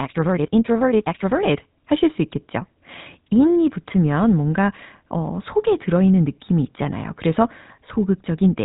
extroverted, introverted, extroverted 하실 수 있겠죠. 인이 붙으면 뭔가 어, 속에 들어있는 느낌이 있잖아요. 그래서 소극적인,